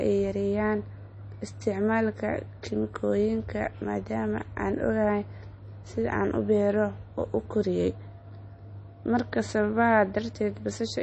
ay yareeyaan isticmaalka kiimikooyinka maadaama aan ogahay sida aan u beero oo u koriyeey. Marka sababahan darteed, basasha